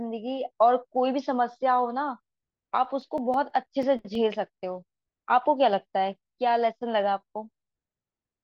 जिंदगी और कोई भी समस्या हो ना आप उसको बहुत अच्छे से झेल सकते हो आपको क्या लगता है क्या लेसन लगा आपको